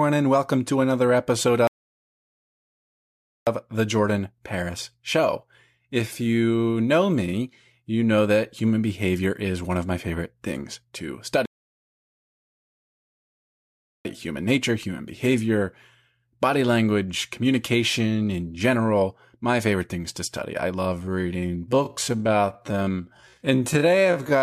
and welcome to another episode of The Jordan Paris Show. If you know me, you know that human behavior is one of my favorite things to study human nature, human behavior, body language, communication in general. My favorite things to study. I love reading books about them. And today I've got